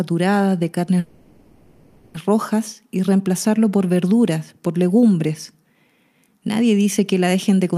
saturadas, de carnes rojas y reemplazarlo por verduras, por legumbres. Nadie dice que la dejen de